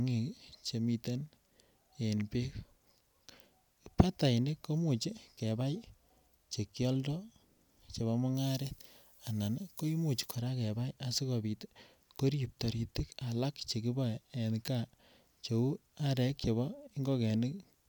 che miten en beek, batainik komuch kebai che kyoldo chebo mungaret anan ko imuch koraa kebai asikopit ii korib toritik alak che kiboe en gaa che uu arek chebo ngogenik ii